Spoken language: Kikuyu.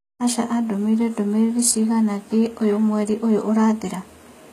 Asha andũmĩire ndũmĩrĩri cigana thiĩĩ ũyu mweri ũyũ ũrathirire?